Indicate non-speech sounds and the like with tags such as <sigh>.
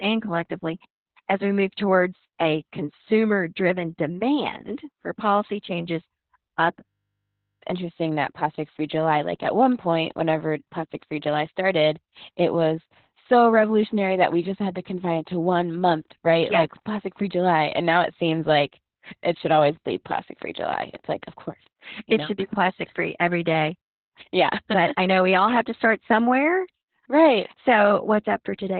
and collectively, as we move towards a consumer driven demand for policy changes up interesting that Plastic Free July, like at one point, whenever Plastic Free July started, it was so revolutionary that we just had to confine it to one month, right? Yeah. Like Plastic Free July. And now it seems like it should always be Plastic Free July. It's like, of course. It know? should be plastic free every day. Yeah. but I know we all have to start somewhere. <laughs> Right. So, what's up for today's